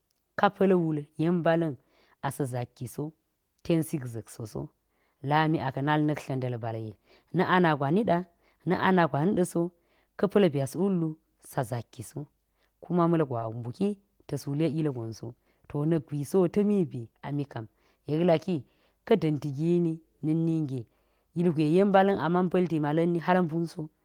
ka pa̱l wul yen mbala̱n a sa̱a̱ zakki so, tenɗe isk za̱k so so, lami a ka̱ nal na̱k tla̱nda̱l balye na̱ ana gwa niɗa, na̱ ana gwa niɗa̱ so, saa zakki so, kuma ma̱lgon mbuki tas wule ilgon so, to na̱k gwisi wo ta̱mi bi ami kam., yek laki ka̱ da̱mti gini na̱k ninge, ilgwe yen mbala̱n a man pa̱lti mala̱n ni hal mbun so.